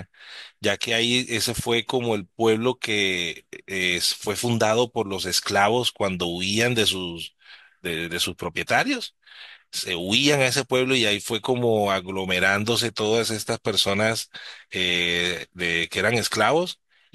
ya que ahí ese fue como el pueblo que eh, fue fundado por los esclavos cuando huían de sus, de de sus propietarios se huían a ese pueblo y ahí fue como aglomerándose todas estas personas eh, de, que eran esclavos